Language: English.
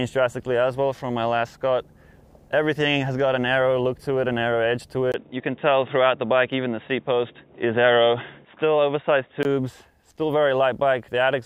drastically as well from my last Scott. Everything has got an aero look to it, an aero edge to it. You can tell throughout the bike, even the seat post is aero. Still oversized tubes, still very light bike. The Addict's